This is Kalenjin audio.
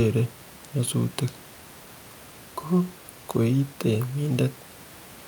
nyosutik ko koitemindet